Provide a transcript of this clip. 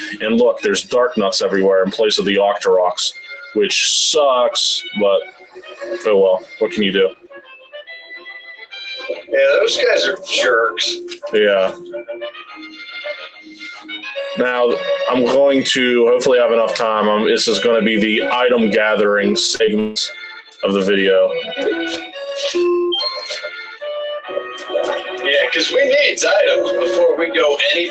And look, there's dark nuts everywhere in place of the Octoroks, which sucks, but oh well, what can you do? Yeah, those guys are jerks. Yeah. Now, I'm going to hopefully have enough time. Um, this is going to be the item gathering segment of the video. Yeah, because we need items before we go any